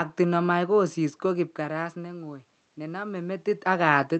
Actinomycosis ko kibkaras ne ngoy ne naame metit ak katit